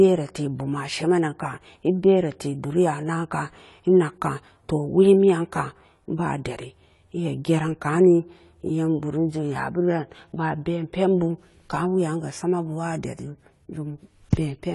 bee ra tee-e bee ra'a tee bom ma semen nen kan e bee ra te dure ma nan ka e nak kan e bee-ra te dure ma na kan e nak kan toh we minan kakn e ba daree e ma jeren ka nēe e ya'an borom jum ya'abu den ma ben pen boo ka wean ga sama boo wa dari jum bee pen